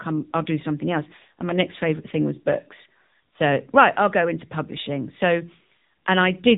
come, I'll do something else. And my next favorite thing was books. So right, I'll go into publishing. So, and I did